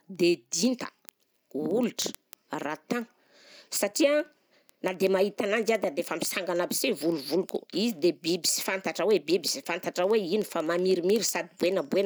de dinta, olitra, araritany satria na dia mahita ananjy aza dia efa misangana aby se volovoloko, izy de biby sy fantatra hoe biby sy fantatra hoe ino fa mahamirimiry sady boenaboenaka